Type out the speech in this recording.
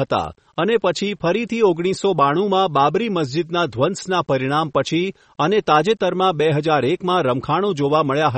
હતા અને પછી ફરીથી ઓગણીસસો બાણુંમાં બાબરી મસ્જિદના ધ્વંસના પરિણામ પછી અને તાજેતરમાં બે હજાર એકમાં રમખાણો જોવા મળ્યા